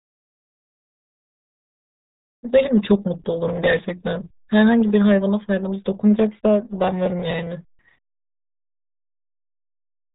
Gidelim mi çok mutlu olurum gerçekten. Herhangi bir hayvana faydamız dokunacaksa ben varım yani.